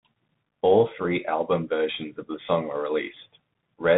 All three album versions of the song were released: Red,